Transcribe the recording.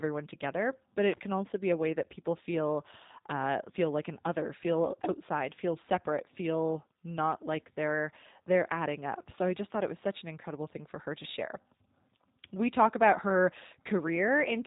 everyone together but it can also be a way that people feel uh, feel like an other feel outside feel separate feel not like they're they're adding up. So I just thought it was such an incredible thing for her to share. We talk about her career into